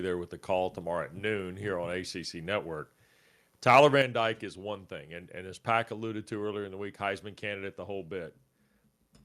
there with the call tomorrow at noon here on ACC Network. Tyler Van Dyke is one thing, and, and as Pack alluded to earlier in the week, Heisman candidate the whole bit.